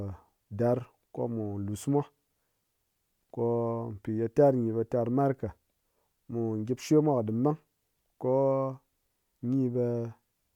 dar komu lusmwa, ko-o pi ye tar gyi ɓe tar mar ka, mu gyip shwe mwa kɨ ɗim ɓang, ko-o gyi ɓe-e